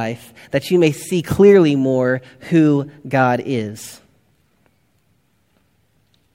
life, that you may see clearly more who God is.